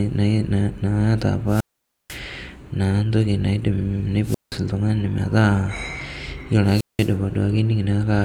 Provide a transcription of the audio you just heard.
naata apa naa ntoki naidim neipundus ltungani metaa iyolo peidipi duake naa ining' naake